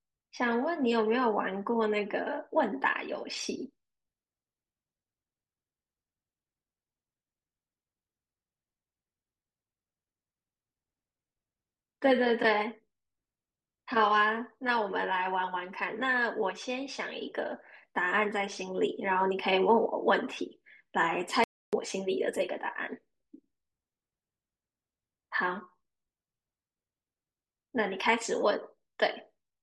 想问你有没有玩过那个问答游戏？对对对，好啊，那我们来玩玩看。那我先想一个答案在心里，然后你可以问我问题，来猜我心里的这个答案。好，那你开始问。对，